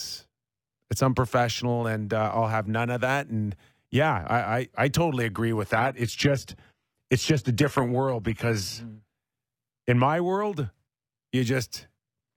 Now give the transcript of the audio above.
it's unprofessional, and uh, I'll have none of that." And yeah, I, I, I totally agree with that. It's just it's just a different world because. Mm in my world, you just